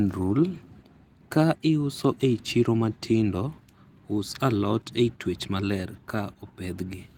rule" kaa iuso ei chiro matindo, us alot ei twech maler kaa opethgi